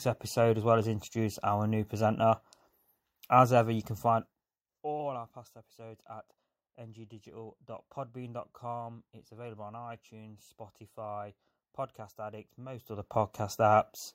episode, as well as introduce our new presenter. As ever, you can find all our past episodes at ngdigital.podbean.com. It's available on iTunes, Spotify, Podcast Addict, most other podcast apps.